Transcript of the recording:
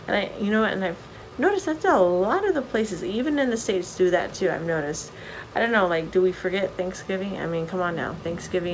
And I, you know what? And I've noticed that's a lot of the places, even in the states, do that too. I've noticed. I don't know. Like, do we forget Thanksgiving? I mean, come on now. Thanksgiving